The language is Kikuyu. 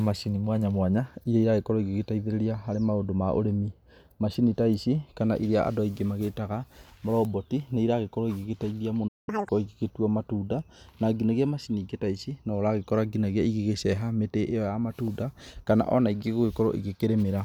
macini mwanya mwanya iria iragĩkorwo igĩteithĩrĩria harĩ maũndũ ma ũrĩmi. Macini ta ici kana iria andũ aingĩ magĩtaga roboti, nĩiragĩkorwo igĩteithia mũno harĩ gũkorwo igĩtua matunda, na nginyagia macini ingĩ ta ici nĩ ũragĩkora igĩceha mĩtĩ ĩyo ya matunda, kana ingĩ gũkorwo igĩkĩrĩmĩra.